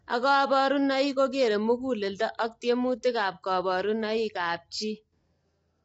ak kabarunaik kokere mukulelendo ak temuitik ab kabarunaika chik.